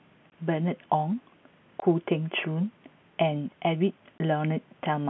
Bernice Ong Khoo Teng Soon and Edwy Lyonet Talma